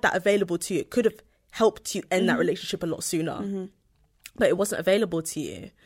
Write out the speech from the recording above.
that available to you it could have helped you end mm-hmm. that relationship a lot sooner mm-hmm. but it wasn't available to you